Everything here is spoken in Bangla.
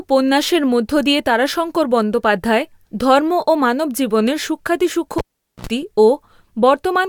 উপন্যাসের মধ্য দিয়ে তারাশঙ্কর বন্দ্যোপাধ্যায় ধর্ম ও মানবজীবনের সূক্ষ্মাতিসূক্ষ্ম অনুভূতি ও বর্তমান